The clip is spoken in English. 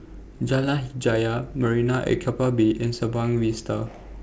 Jalan Hajijah Marina At Keppel Bay and Sembawang Vista